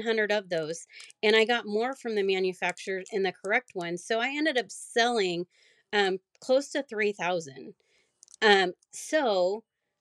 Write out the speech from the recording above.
of those, and I got more from the manufacturer in the correct one. So I ended up selling um, close to 3000 um, so